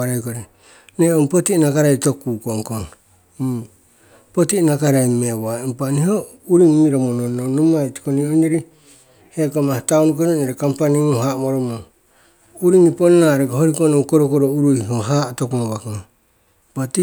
gawarei koring. Nne ong poti inakarei toku kukong kong, poti inakarei mewa, impa ni ho uri miro monong nong, nommai tiko ni ong yori hekomah taun nuki noi ong yori kampani gung haha'a moro murong. Urigi ponna roki hoyori ko nong korokoro urui ho haha'a toku gawakong, impa ti